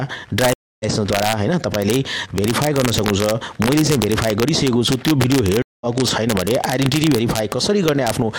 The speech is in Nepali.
ड्राइभिङ लाइसेन्सद्वारा होइन तपाईँले भेरिफाई गर्न सक्नुहुन्छ मैले चाहिँ भेरिफाई गरिसकेको दिएको छु त्यो भिडियो हेर्नु भएको छैन भने आइडेन्टिटी भेरिफाई कसरी गर्ने आफ्नो